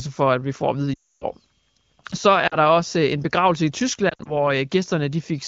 for, at vi får hvidhjul år. Så er der også øh, en begravelse i Tyskland, hvor øh, gæsterne de fik